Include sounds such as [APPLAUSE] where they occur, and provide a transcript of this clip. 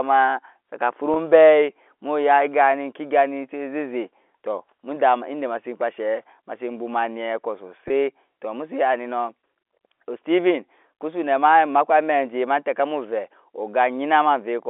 agama saka frumbɛi muya agani enkigya si zizai tɔɔ [UNINTELLIGIBLE] inda masi kpashɛ bwumani kɔɔ sɔsɔ toɔ musu yani nɔɔ osteven kusunɛ ma makpa amɛn jɛ ma tɛkamu ovɛi oga yinama vɛkɔɔ